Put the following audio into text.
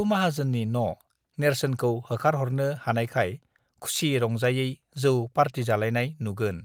माहाजोननि न नेर्सोनखौ होखारहरनो हानायखाय खुसि रंजायै जौ पार्टिजालायनाय नुगोन